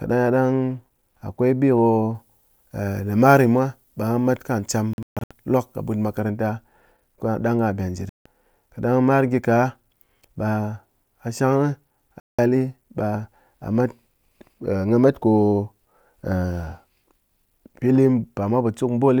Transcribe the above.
káɗang yadang akwai bi ko lɨmar nyi mwa ɓe me met ko gha cham már lok ka bwɨn makaranta ɗang a be ji kádang mar gyi ka ɓe gha shang yal ɓe a met gha mat ko pili par mwa po chek ball